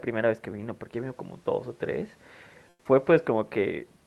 primera vez que vino, porque vino como dos o tres. fue pues como que